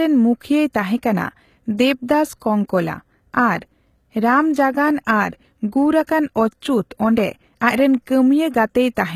ᱢᱩᱠᱷᱤᱭᱟᱹᱭ ᱛᱟᱸᱦᱮᱠᱟᱱᱟ ᱫᱮᱵᱽᱫᱟᱥ ᱠᱚᱱᱠᱚᱞᱟ, ᱟᱨ ᱨᱟᱢᱡᱟᱜᱟᱱ ᱟᱨ ᱜᱩᱨ ᱟᱠᱟᱱ ᱚᱪᱪᱩᱛ ᱚᱸᱰᱮ ᱟᱡᱨᱮᱱ ᱠᱟᱹᱢᱤᱭᱟᱹ ᱜᱟᱛᱮᱭ